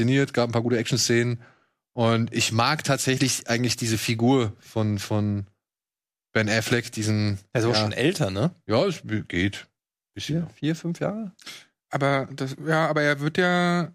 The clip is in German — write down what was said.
inszeniert, gab ein paar gute Action-Szenen. Und ich mag tatsächlich eigentlich diese Figur von, von Ben Affleck, diesen. Er ist ja, auch schon älter, ne? Ja, es geht. Bisschen. Vier, vier, fünf Jahre? Aber das, ja, aber er wird ja